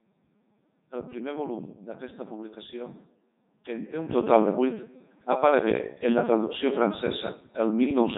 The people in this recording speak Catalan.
El primer volum d'aquesta publicació, que en té un total de vuit, aparegué en la traducció francesa el mil